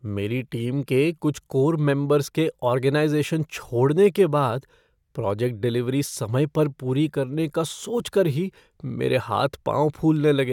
मेरी टीम के कुछ कोर मेंबर्स के ऑर्गेनाइज़ेशन छोड़ने के बाद प्रोजेक्ट डिलीवरी समय पर पूरी करने का सोचकर ही मेरे हाथ पाँव फूलने लगे